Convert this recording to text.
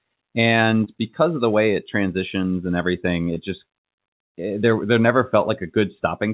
And because of the way it transitions and everything, it just eh, there there never felt like a good stopping